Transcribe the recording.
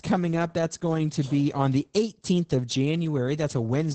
coming up. That's going to be on the 18th of January. That's a Wednesday